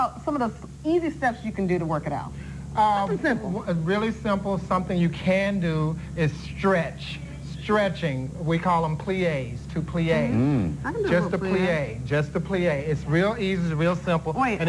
about some of the easy steps you can do to work it out. Um, simple. Really simple. Something you can do is stretch stretching. We call them plies, to plie. Mm. just a plie, just a plie. It's real easy, it's real simple. Wait, and